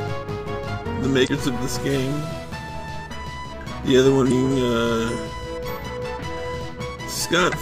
The makers of this game. The other one being uh, Scott